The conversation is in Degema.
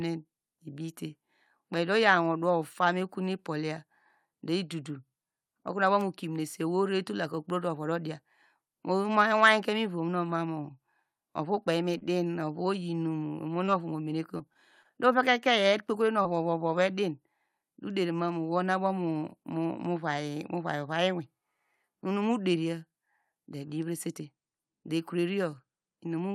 kpedu oya owuduwo ofa meku ipohya duidudu, okonu woabokumu kiminise owei oyi okpro te ovu odite mo wake ma mu ovu kpei nu midi oyimum imo ekprokro ovu, ovu edin oderima manu wonu abomu viyi ovaye iwin do ekroriyo inumu